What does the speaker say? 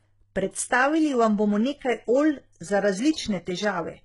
Predstavili vam bomo nekaj olj za različne težave.